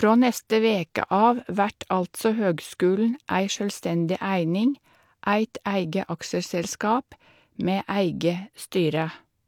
Frå neste veke av vert altså høgskulen ei sjølvstendig eining, eit eige aksjeselskap med eige styre.